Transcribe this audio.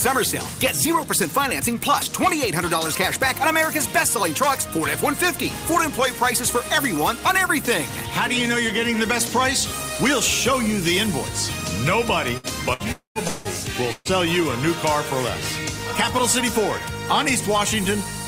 summer sale, get 0% financing plus $2,800 cash back on America's best selling trucks, Ford F 150. Ford employee prices for everyone on everything. How do you know you're getting the best price? We'll show you the invoice. Nobody but nobody will sell you a new car for less. Capitol City Ford on East Washington,